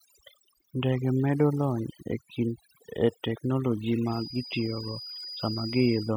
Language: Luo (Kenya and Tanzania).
Ndege medo lony e teknoloji ma gitiyogo sama giidho